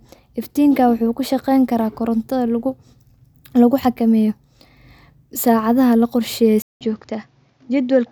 ah. Iftiinkaasi wuxuu ku shaqeyn karaa koronto lagu xakameeyo oo saacadaheeda la qorsheeyay si joogto ah. jadwalka